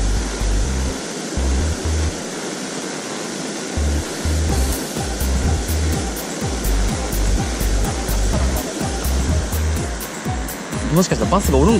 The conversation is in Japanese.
もしかしたらバスがおるん